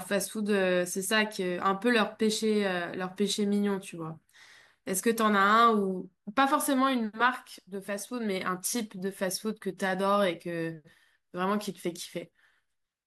fast-food, euh, c'est ça, que, un peu leur péché, euh, leur péché mignon, tu vois. Est-ce que t'en as un ou pas forcément une marque de fast-food, mais un type de fast-food que t'adores et que vraiment qui te fait kiffer?